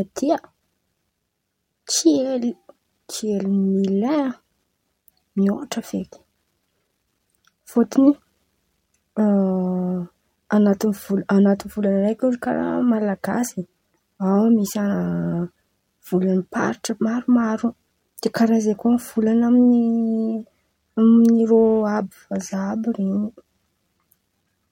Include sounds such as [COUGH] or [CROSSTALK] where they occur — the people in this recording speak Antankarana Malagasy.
ity a, tsy hely mily e môtra feky fôtiny [HESITATION] an̈aty vol- an̈aty volan̈a araiky karàha Malagasy ao misy volam-paritra maromaro de karàha zen̈y kà volan̈a aminy amin̈'ireô àby vazaha àby ren̈y.